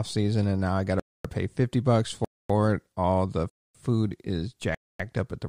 season and now I got to pay 50 bucks for it. All the food is jacked up at the